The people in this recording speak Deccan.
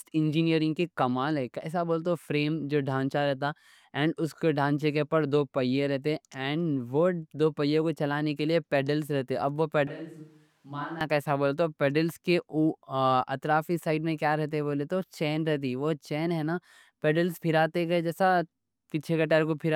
انجینئرنگ کا کمال ہے۔ کیسا بولے تو فریم جو ڈھانچا رہتا ہے۔ اس ڈھانچے پر دو پہیے رہتے ہیں اور وہ دو پہیے کو چلانے کے لئے پیڈلز رہتے ہیں۔ پیڈلز کے اطرافی سائٹ۔ میں کیا رہتے ہیں تو چین رہتی ہے۔ پیڈلز پھیراتے گئے جیسا پچھے کا ٹائر کو